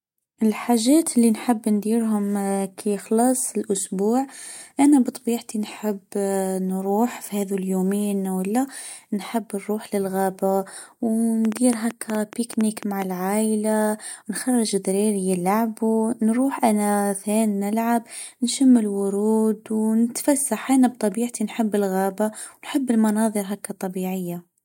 الحاجات إللي نحب نديرهم كيخلص الاسبوع: أنا بطبيعتي نحب نروح في هذه اليومين ولا نحب نروح للغابه وندير هكا بيكنك مع العيله ونخرج دراري للعب ونروح انا نلعب، نشم الورود ونتفسح. أنا بطبيعتي نحب الغابه و نحب المناظر هكا طبيعيه.